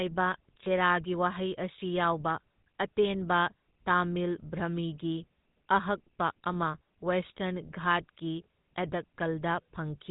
ꯍꯥꯏꯕ ꯆꯦꯔꯥꯒꯤ ꯋꯥꯍꯩ ꯑꯁꯤ ꯌꯥꯎꯕ ꯑꯇꯦꯟꯕ ꯇꯥꯃꯤꯜ ꯕ꯭ꯔꯥꯍꯃꯤꯒꯤ ꯑꯍꯛꯄ ꯑꯃ ꯋꯦꯁꯇꯔꯟ ꯘꯥꯠꯀꯤ ꯑꯦꯗꯛꯀꯜꯗ ꯐꯪꯈꯤ꯫